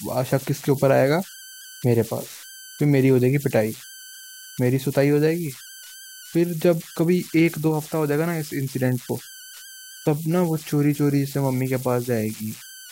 आशा किसके ऊपर आएगा मेरे पास फिर मेरी हो जाएगी पिटाई मेरी सुताई हो जाएगी फिर जब कभी एक दो हफ्ता हो जाएगा ना इस इंसिडेंट को तब ना वो चोरी चोरी से मम्मी के पास जाएगी